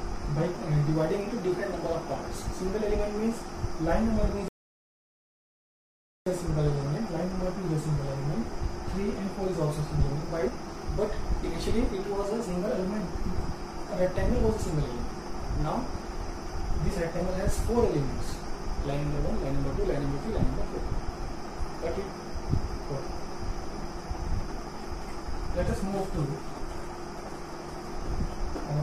by uh, dividing into different number of parts. Single element means line number 1 is a single element, line number 2 is a single element, 3 and 4 is also single element, by, but initially it was a single element rectangle was a single element. Now this rectangle has four elements. Line number one, line number two, line number three, line number four. Got it? Four. Let us move to our